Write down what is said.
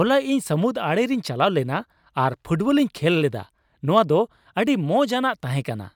ᱦᱚᱞᱟ ᱤᱧ ᱥᱟᱢᱩᱫ ᱟᱲᱮ ᱨᱮᱧ ᱪᱟᱞᱟᱣ ᱞᱮᱱᱟ ᱟᱨ ᱯᱷᱩᱴᱵᱚᱞᱤᱧ ᱠᱷᱮᱞ ᱞᱮᱫᱟ ᱾ ᱱᱚᱶᱟ ᱫᱚ ᱟᱹᱰᱤ ᱢᱚᱡᱟ ᱟᱱᱟᱜ ᱛᱟᱦᱮᱸ ᱠᱟᱱᱟ ᱾